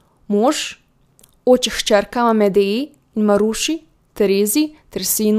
Mož, oče hčerkama Medeji in Maruši Terezi ter sinu